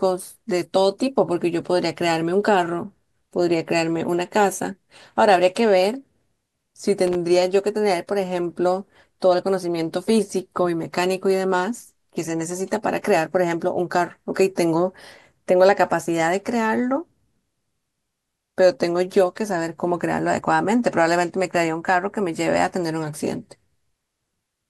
de todo tipo, porque yo podría crearme un carro, podría crearme una casa. Ahora habría que ver si tendría yo que tener, por ejemplo, todo el conocimiento físico y mecánico y demás que se necesita para crear, por ejemplo, un carro. Ok, tengo, tengo la capacidad de crearlo pero tengo yo que saber cómo crearlo adecuadamente. Probablemente me crearía un carro que me lleve a tener un accidente.